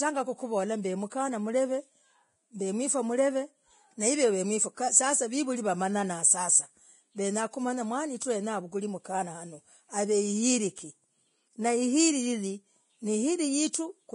kukuvolah uv mkanah mrev mb mwifaa mrev naiv ulifaa gindikii sasa vivuli watanga kumanyanaa venya kumanyah mwana yetu yenya avugur mkanah anoo av hiiriikii!! Na hiiriikii!!! Ni hiiriihirii!! Nihiirii!! Hituu no